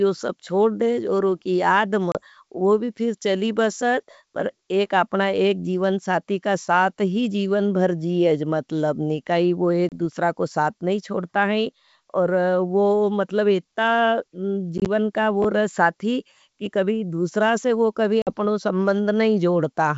यो सब छोड़ देज। और उकी आदम वो भी फिर चली बस पर एक अपना एक जीवन साती का सात ही जीवन भर जीवज मतलब निकाई वो एक दूसरा को सात नहीं छोड़ता है। और वो मतलब इतना जीवन का वो रश साती कि कभी दूसरा से वो कभी अपनो संबंद नहीं जोड़ता